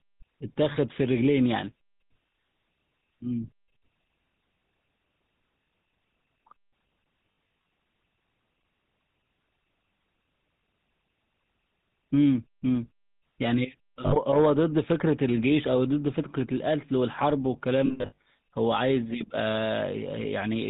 اتاخد في الرجلين يعني امم امم أمم. يعني هو هو ضد فكرة الجيش او ضد فكرة القتل والحرب والكلام ده هو عايز يبقى يعني